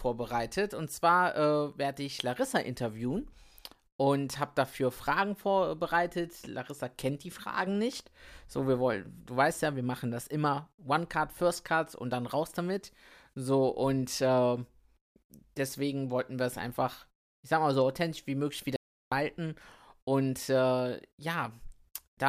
vorbereitet. Und zwar äh, werde ich Larissa interviewen und habe dafür Fragen vorbereitet. Larissa kennt die Fragen nicht. So, wir wollen, du weißt ja, wir machen das immer One Card, First Cards und dann raus damit. So, und äh, deswegen wollten wir es einfach ich sag mal so authentisch wie möglich wieder gestalten. Und äh, ja, da